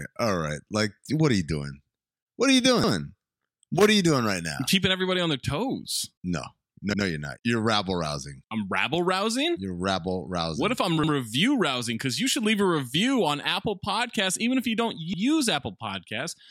all right. Like, what are you doing? What are you doing? What are you doing right now? I'm keeping everybody on their toes. No, no, you're not. You're rabble rousing. I'm rabble rousing? You're rabble rousing. What if I'm review rousing? Because you should leave a review on Apple Podcasts, even if you don't use Apple Podcasts.